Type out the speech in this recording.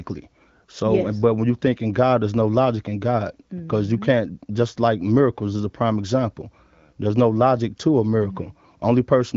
so, yes. but when you think in God, there's no logic in God because mm-hmm. you can't. Just like miracles is a prime example. There's no logic to a miracle. Mm-hmm. Only person